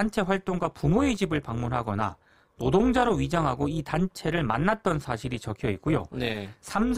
단체 활동가 부모의 집을 방문하거나 노동자로 위장하고 이 단체를 만났던 사실이 적혀 있고요. 네. 삼성